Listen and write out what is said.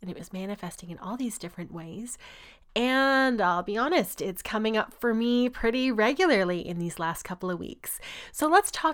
and it was manifesting in all these different ways. And I'll be honest, it's coming up for me pretty regularly in these last couple of weeks. So let's talk